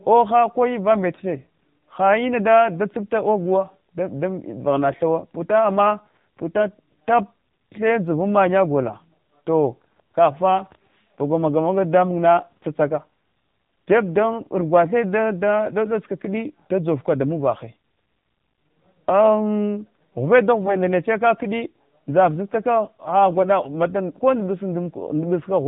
oha ko yuk vanbete ha ina da tsanapte ogowo dan vaghana damayal thawo puta ama puta tapa tha andsiva mannya gola to kaghfa bagwa maga maga dadamun na tsatsaka jeb dan rugu da tha dadots kaka kdi dadzou damu vashe an ghuve da ghuui ndanech kakadi ndza va vzaftaka hagwada ka mbata ndabs ndabs ka